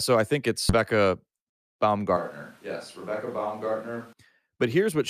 So I think it's Rebecca Baumgartner. Yes, Rebecca Baumgartner. But here's what